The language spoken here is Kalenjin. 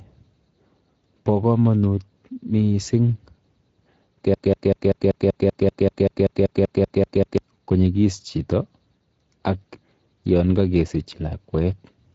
po komonut miising kepa konyikis chito ak yonkakesich lakwet.